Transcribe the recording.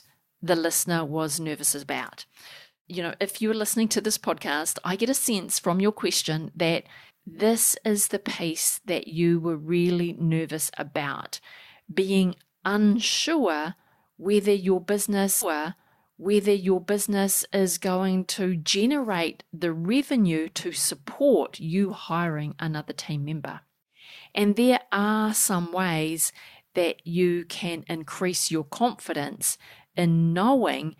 the listener was nervous about. You know, if you're listening to this podcast, I get a sense from your question that this is the piece that you were really nervous about being unsure whether your business is going to generate the revenue to support you hiring another team member. And there are some ways that you can increase your confidence in knowing